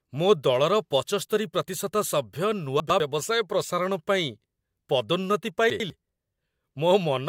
ମୋ ଦଳର ପଚସ୍ତରି ପ୍ରତିଶତ ସଭ୍ୟ ନୂଆ ବ୍ୟବସାୟ ପ୍ରସାରଣ ପାଇଁ ପଦୋନ୍ନତି ପାଇଲେ, ମୋ ମନ